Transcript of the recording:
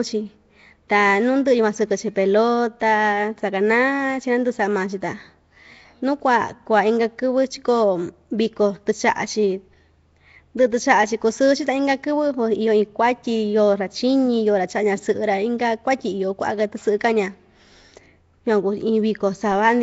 ñuu‑chi ta nu ndɨ'ɨ yukuan sɨkɨ‑chi pelota, sakaná‑chi na ndɨ'ɨ sa'a maa‑chi ta nuu kua kua inka kɨvɨ chiko viko tɨcha'a‑chi ndɨ'ɨ tɨcha'a‑chi kusɨɨ‑chi ta inka kɨvɨ iyo iin kuatyi yoo‑ra chíñi yoo‑ra cha'a ña'a sɨ'ɨ‑ra inka kuatyi iyo kua'a‑ka tɨsɨ'ɨ kaña yukuan kuu iin viko sava'a‑ndi